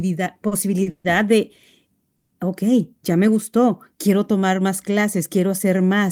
posibilidad de, ok, ya me gustó, quiero tomar más clases, quiero hacer más.